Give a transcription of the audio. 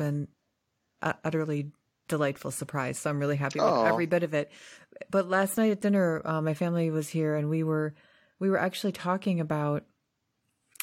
been utterly delightful surprise so i'm really happy with Aww. every bit of it but last night at dinner uh, my family was here and we were we were actually talking about